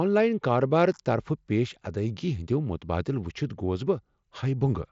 آن line كاربار طرفہٕ پیش ادٲیگی ہٕنٛدیو مٗتبٲدِل وٗچھِتھ گوس بہٕ ہیہ بٗنگہٕ ۔